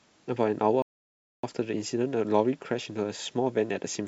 about an hour after the incident A lorry crashed into A small van at the same